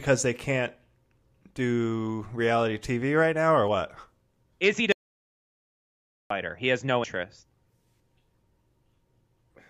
because they can't do reality TV right now, or what? Izzy does Fighter. He has no interest.